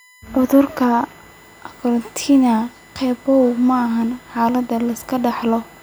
Cudurka agglutinin qabow maaha xaalad la iska dhaxlo.